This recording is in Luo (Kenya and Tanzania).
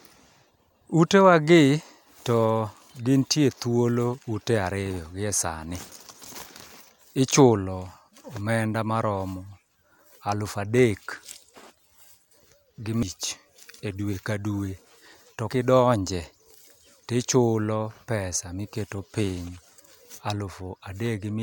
Utewagi to gintie thuolo ute ariyo gi e sani, ichulo omenda maromo aluf adek gi abich e dwe ka dwe to kidonje tichulo pesa miketo piny alufu adek gi